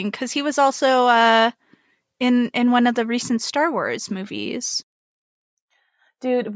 because he was also uh, in in one of the recent Star Wars movies. Dude,